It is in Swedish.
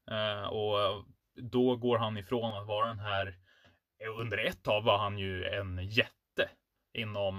Eh, och då går han ifrån att vara den här, under ett tag var han ju en jätte inom